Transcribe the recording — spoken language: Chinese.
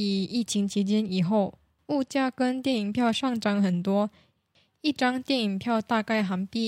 以疫情期间以后，物价跟电影票上涨很多。一张电影票大概韩币